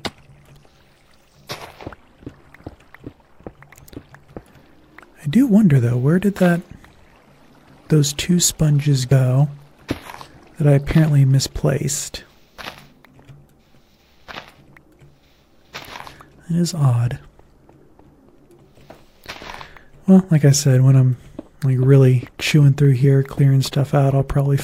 I do wonder though, where did that those two sponges go that I apparently misplaced? That is odd. Well, like I said, when I'm like really chewing through here, clearing stuff out, I'll probably